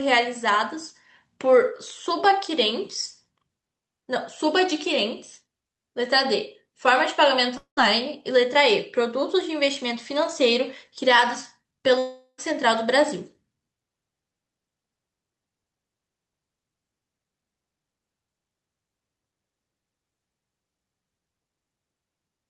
realizadas por subadquirentes. Não, subadquirentes. Letra D. Forma de pagamento online. E letra E. Produtos de investimento financeiro criados pelo Central do Brasil.